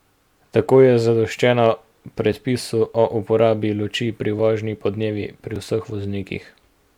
Tako je zadoščeno predpisu o uporabi luči pri vožnji podnevi pri vseh voznikih.